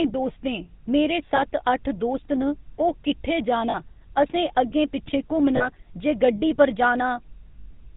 दोस्तें मेरे सत्त अट्ठ दोस्त न ओह् किट्ठे जाना असें अग्गें पिच्छें घुम्मना जे गड्डी पर जाना